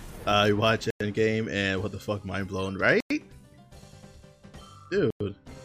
I uh, watch Endgame and what the fuck, mind blown, right? Dude.